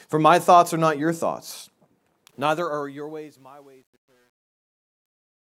For my thoughts are not your thoughts, neither are your ways my ways, declares the Lord. For as